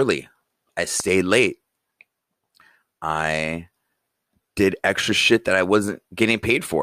early. I stayed late. I did extra shit that I wasn't getting paid